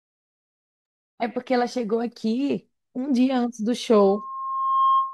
É porque ela chegou aqui um dia antes do show,